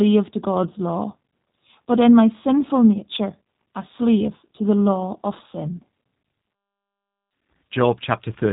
slave to God's law, but in my sinful nature, a slave to the law of sin. Job chapter